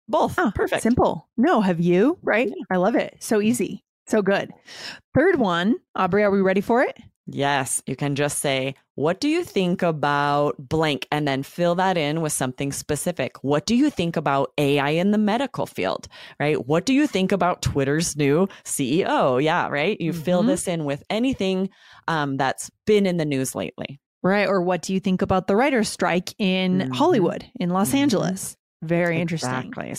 Both. Oh, Perfect. Simple. No, have you, right? Yeah. I love it. So mm-hmm. easy. So good. Third one, Aubrey, are we ready for it? Yes, you can just say, What do you think about blank? And then fill that in with something specific. What do you think about AI in the medical field? Right? What do you think about Twitter's new CEO? Yeah, right? You mm-hmm. fill this in with anything um, that's been in the news lately. Right. Or what do you think about the writer's strike in mm-hmm. Hollywood, in Los mm-hmm. Angeles? Very interesting. Exactly.